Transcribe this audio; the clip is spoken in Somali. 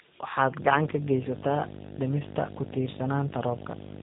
Waxaad gacan ka geysataa dhimista ku tiirsanaanta roobka.